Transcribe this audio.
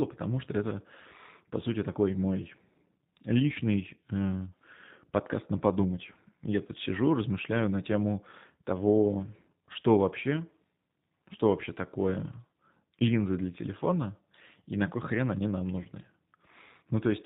потому что это, по сути, такой мой личный э, подкаст на подумать. Я тут сижу, размышляю на тему того, что вообще, что вообще такое линзы для телефона и на кой хрен они нам нужны. Ну, то есть,